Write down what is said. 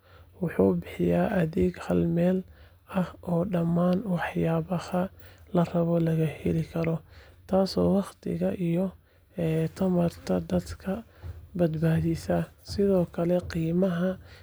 wuxu bihiya adeeg halmel ah ok damaan waxyabaha marhore lagaheli karo taas oo wagtiga iyo dadka badbadisa Sidhokale qimaha